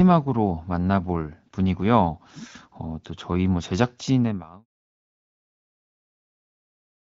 마지막으로 만나볼 분이고요. 어, 또 저희 뭐 제작진의 마음마저 네, 다 빼앗아